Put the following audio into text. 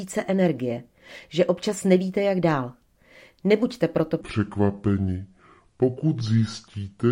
více energie, že občas nevíte, jak dál. Nebuďte proto překvapeni, pokud zjistíte,